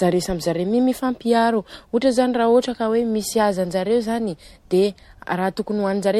zareo samby zareo mifampiaro. Ohatra zany raha ohatra ka hoe misy hajanjareo zany dia raha tokony hoaninjareo